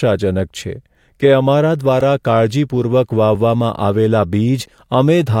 નિરાશાજનક છે કે અમારા દ્વારા કાળજીપૂર્વક વાવવામાં આવેલા બીજ અમે